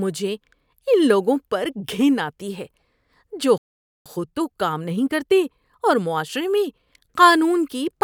مجھے ان لوگوں پر گھن آتی ہے جو خود تو کام نہیں کرتے اور معاشرے میں قانون کی